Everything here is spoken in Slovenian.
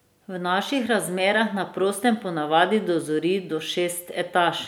V naših razmerah na prostem ponavadi dozori do šest etaž.